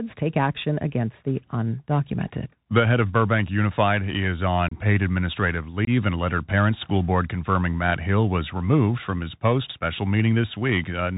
take action against the undocumented. The head of Burbank Unified is on paid administrative leave and lettered parents. School board confirming Matt Hill was removed from his post. Special meeting this week. Uh,